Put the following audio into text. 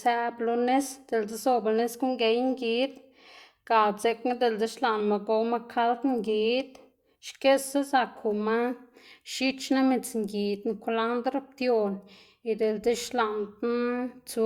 sëꞌb lo nis diꞌltse zobla nis gey ngid ga dzekna diꞌltse xlaꞌnma gowma kald ngid xkise zak kuma x̱ichna, midzngidna, kwalandr, ption y diꞌltse xlaꞌndná tsugaꞌ